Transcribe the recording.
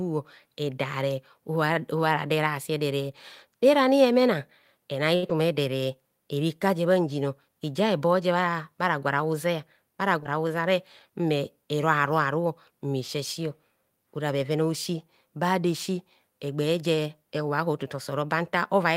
obu efibho ohobhara do erasi edere, serani eme na ena itum edere ere ka ji bhanjin ejian ebhor ji bhara gwa rawuza bha ragwa ra wuza mme ero aro aru mme sasio ora bheven a'osi bado esi egbe je hubha hub tutu mmo so ba nta ova